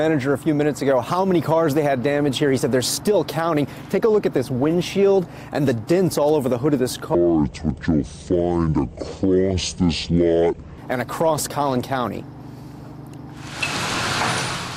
manager a few minutes ago how many cars they had damaged here, he said they're still counting. Take a look at this windshield and the dents all over the hood of this car. It's what you'll find across this lot and across Collin County.